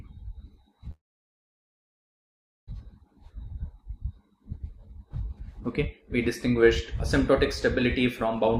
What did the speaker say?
Okay, we distinguished asymptotic stability from bounded